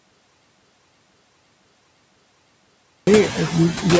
мы э,